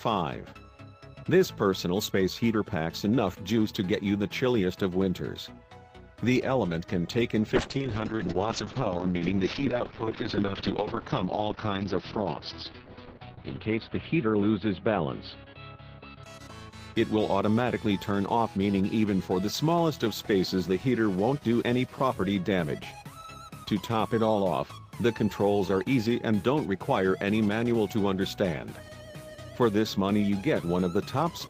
5. This personal space heater packs enough juice to get you the chilliest of winters. The element can take in 1500 watts of power meaning the heat output is enough to overcome all kinds of frosts. In case the heater loses balance, it will automatically turn off meaning even for the smallest of spaces the heater won't do any property damage. To top it all off, the controls are easy and don't require any manual to understand. For this money you get one of the top